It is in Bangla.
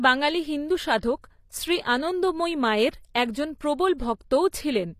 বাঙালি হিন্দু সাধক শ্রী আনন্দময়ী মায়ের একজন 'প্রবল ভক্ত'ও ছিলেন।